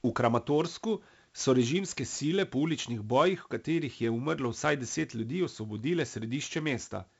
V Kramatorsku so režimske sile po uličnih bojih, v katerih je umrlo vsaj deset ljudi, osvobodile središče mesta.